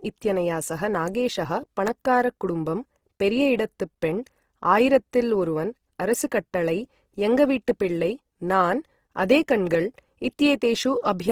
इत्यनया सह नागेशः पणक्कार कुडुम्बम्, पेरीय एडत्तु पेण्, आयिरत्तिल् ओरुवन्, अरस कट्टळै, एङ्ग वीट्टू पिळ्ळै, नान्, अदे कण्गळ् इत्येतेषु अभ्यनयत्।